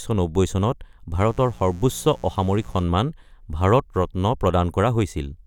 ১৯৯০ চনত ভাৰতৰ সৰ্বোচ্চ অসামৰিক সন্মান ভাৰত ৰত্ন প্ৰদান কৰা হৈছিল।